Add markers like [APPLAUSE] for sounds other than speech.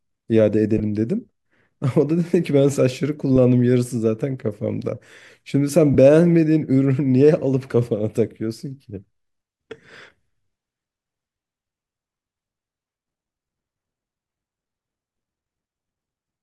İade edelim dedim. [LAUGHS] O da dedi ki ben saçları kullandım yarısı zaten kafamda. Şimdi sen beğenmediğin ürünü [LAUGHS] niye alıp kafana takıyorsun ki?